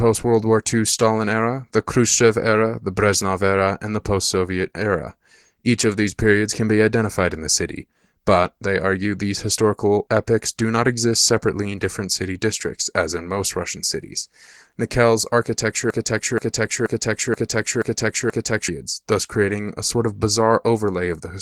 post World War II Stalin era, the Khrushchev era, the Brezhnev era, and the post Soviet era. Each of these periods can be identified in the city, but, they argue, these historical epochs do not exist separately in different city districts, as in most Russian cities. Nikel's architecture periods, thus creating a sort of bizarre overlay of the